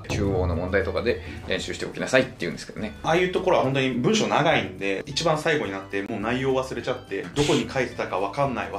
中央の問題とかで練習しておきなさいって言うんですけどねああいうところは本当に文章長いんで一番最後になってもう内容忘れちゃってどこに書いてたか分かんない